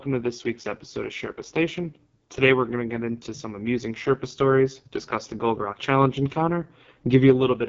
to this week's episode of Sherpa Station. Today we're going to get into some amusing Sherpa stories, discuss the Golgoroth Challenge encounter, and give you a little bit